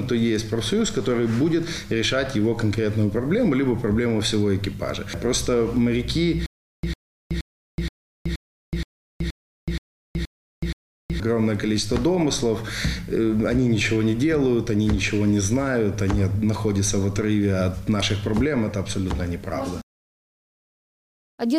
то есть профсоюз, который будет решать его конкретную проблему, либо проблему всего экипажа. Просто моряки огромное количество домыслов. Э, они ничего не делают, они ничего не знают, они находятся в отрыве от наших проблем. Это абсолютно неправда. Одесский